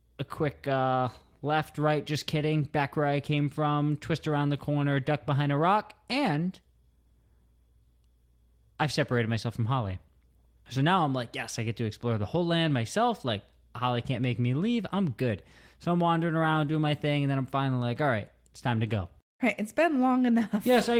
a quick uh, left, right, just kidding, back where I came from, twist around the corner, duck behind a rock, and I've separated myself from Holly. So now I'm like, yes, I get to explore the whole land myself. Like, Holly can't make me leave. I'm good. So I'm wandering around doing my thing, and then I'm finally like, all right, it's time to go. Right. It's been long enough. Yeah, so I